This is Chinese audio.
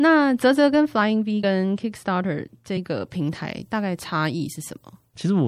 那泽泽跟 Flying V 跟 Kickstarter 这一个平台大概差异是什么？其实我